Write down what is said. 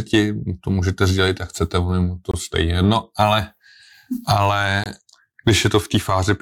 to můžete sdělit, jak chcete, mu to stejně jedno, ale, ale když je to v té fázi